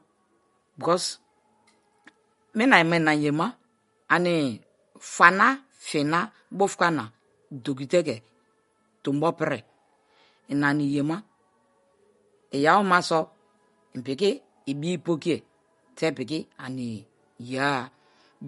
because mina-ayima inani yema ani fi̱ na, fi̱ na, bufuka na dokite ke tombo pirie inaniyema, iyawomemaso iripiki ibii poki̱ye̱ te pi̱ki̱ ani yea.